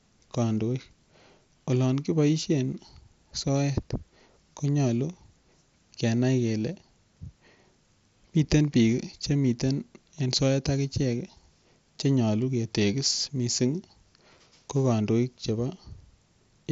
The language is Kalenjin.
kandoik olon kiboishen soet konyolu kenai kele miten biik che miten en soet akichek chenyolu ketekisi mising ko kandoik chebo